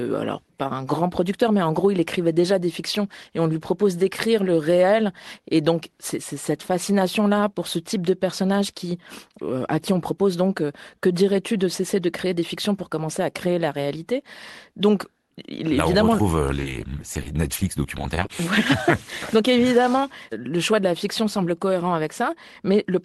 alors pas un grand producteur, mais en gros, il écrivait déjà des fictions et on lui propose d'écrire le réel. Et donc, c'est cette fascination-là pour ce type de personnage qui, euh, à qui on propose donc euh, que dirais-tu de cesser de créer des fictions pour commencer à créer la réalité. Donc, Là, évidemment, on retrouve euh, les séries de Netflix documentaires. Donc évidemment, le choix de la fiction semble cohérent avec ça, mais le